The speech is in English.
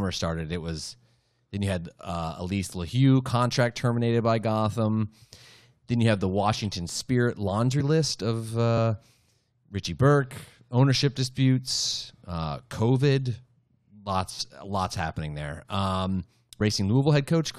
started, it was then you had uh, Elise LaHue contract terminated by Gotham. Then you have the Washington Spirit laundry list of uh, Richie Burke, ownership disputes, uh, COVID, lots lots happening there. Um, Racing Louisville head coach